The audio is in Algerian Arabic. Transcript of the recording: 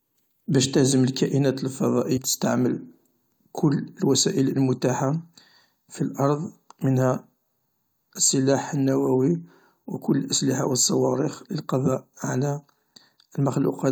باش تهزم الكائنات الفضائية تستعمل كل الوسائل المتاحة في الأرض، منها السلاح النووي، و كل الأسلحة و الصواريخ للقضاء على المخلوقات